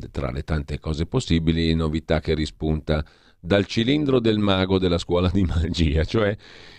tra le tante cose possibili, novità che rispunta dal cilindro del mago della scuola di magia, cioè